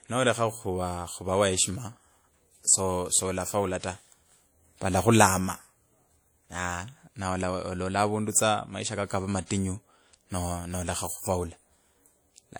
nolakha khu aaa vafwa heshima so solafaulu taa, valakhulama aaa olola avundu tsa maisha kako kalavaa matinyu no- nolakha khufaula